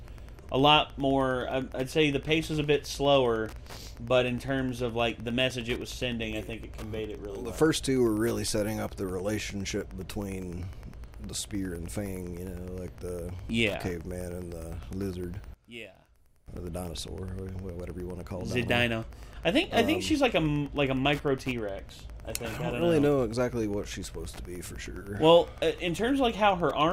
a lot more. I'd say the pace was a bit slower, but in terms of like the message it was sending, I think it conveyed it really well. The first two were really setting up the relationship between the spear and Fang, you know, like the yeah. caveman and the lizard. Yeah. Or the dinosaur, or whatever you want to call it. Dino? I think I um, think she's like a like a micro T Rex. I think I don't, I don't really know. know. exactly what she's supposed to be for sure. Well, uh, in terms of like how her